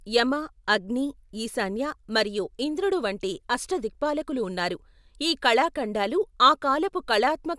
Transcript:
యమ, అగ్ని, ఈశాన్య, మరియు ఇంద్రుడు వంటి అష్టాదిక్పాలకులు ఉన్నారు, ఈ కళాఖండాలు ఆ కాలపు కళాత్మక